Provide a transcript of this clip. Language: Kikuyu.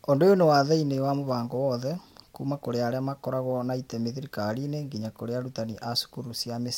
Ũndũ ũyũ nĩ wa ma thĩinĩ wa mũbango wothe, kuuma kũrĩ arĩa makoragwo na itemi thirikari-inĩ nginya kũrĩ arutani a cukuru cia